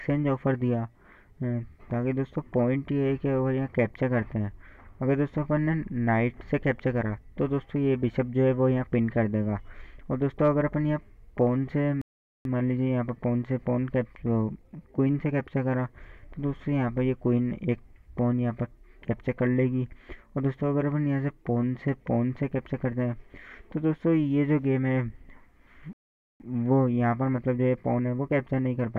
exchange offer दिया अं, ताकि दोस्तों पॉइंट ये है कि अगर यहाँ कैप्चर करते हैं अगर दोस्तों अपन ने नाइट से कैप्चर करा तो दोस्तों ये बिशप जो है वो यहाँ पिन कर देगा और दोस्तों अगर अपन यहाँ पोन से मान लीजिए यहाँ पर पोन से पोन कैप क्वीन से कैप्चर करा तो दोस्तों यहाँ पर ये क्वीन एक पोन यहाँ पर कैप्चर कर लेगी और दोस्तों अगर अपन यहाँ से फोन से फोन से कैप्चर करते हैं तो दोस्तों ये जो गेम है वो यहाँ पर मतलब जो फोन है वो कैप्चर नहीं कर